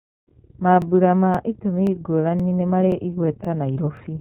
Mambũra ma itumi ngũrani nĩmarĩ igweta Nairobi.